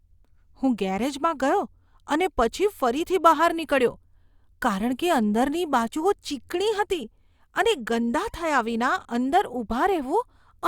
હું ગેરેજમાં ગયો અને પછી ફરીથી બહાર નીકળ્યો કારણ કે અંદરની બાજુઓ ચીકણી હતી અને ગંદા થયા વિના અંદર ઊભા રહેવું